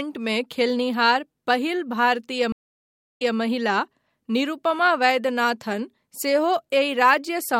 खेलनिहार पहिल भारतीय महिला निरुपमा वैद्यनाथन सेहो एहि राज्यसँ